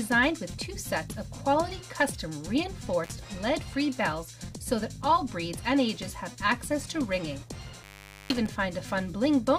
designed with two sets of quality custom reinforced lead-free bells so that all breeds and ages have access to ringing find a fun bling bone